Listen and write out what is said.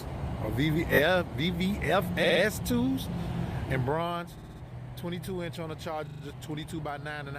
or VVF, VVFS2s in bronze, 22 inch on the Charger, 22 by nine and a